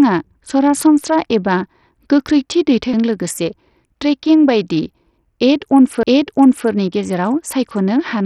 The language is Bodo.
सरासनस्रा एबा गोख्रैथि दैथायहरनायजों लोगोसे ट्रेकिं बायदि एड अनफोरनि गेजेराव सायख'नो हानाय